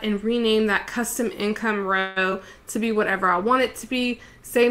and rename that custom income row to be whatever I want it to be. Same